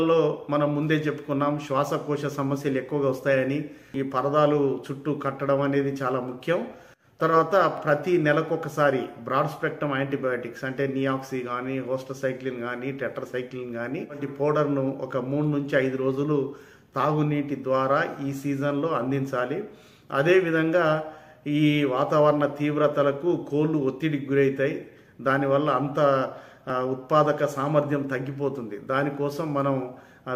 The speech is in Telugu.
మనం ముందే చెప్పుకున్నాం శ్వాసకోశ సమస్యలు ఎక్కువగా వస్తాయని ఈ పరదాలు చుట్టూ కట్టడం అనేది చాలా ముఖ్యం తర్వాత ప్రతి నెలకు ఒకసారి బ్రాడ్ స్పెక్ట్రమ్ యాంటీబయాటిక్స్ అంటే నియాక్సీ కానీ హోస్టసైక్లిన్ కానీ టెట్రసైక్లిన్ కానీ వంటి పౌడర్ను ఒక మూడు నుంచి ఐదు రోజులు తాగునీటి ద్వారా ఈ సీజన్లో అందించాలి అదేవిధంగా ఈ వాతావరణ తీవ్రతలకు కోళ్ళు ఒత్తిడికి గురవుతాయి దానివల్ల అంత ఉత్పాదక సామర్థ్యం తగ్గిపోతుంది దానికోసం మనం